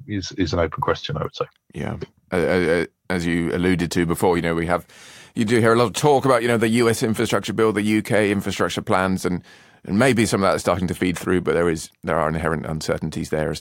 is is an open question. I would say. Yeah, as you alluded to before, you know we have you do hear a lot of talk about you know the U.S. infrastructure bill, the U.K. infrastructure plans, and and maybe some of that is starting to feed through, but there is there are inherent uncertainties there as